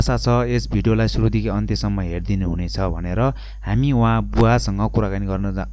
आशा छ यस भिडियोलाई सुरुदेखि अन्त्यसम्म हेरिदिनु हुनेछ भनेर हामी उहाँ बुवासँग कुराकानी गर्न जा